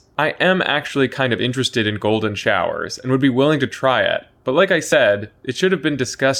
I am actually kind of interested in golden showers and would be willing to try it. But like I said, it should have been discussed